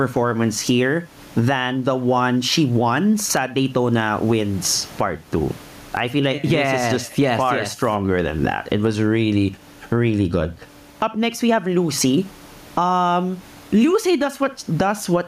performance here than the one she won sa Daytona Wind part 2. I feel like yes, this is just yes, far yes. stronger than that. It was really, really good. Up next, we have Loosey. Um, Loosey does what does what